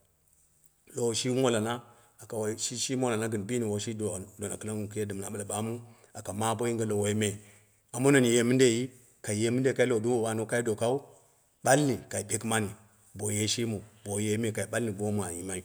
lowo mɨ shi monana aka wamai shi shi woi shi dona kɨl angnghu, aka ma boyinge lowoi me. moneni yi mɨndei? Kai ye minde dumbo ɗamu wokai ɗokau. ɗalli kai pekimani ba ye shimi kai aka wom an jimmari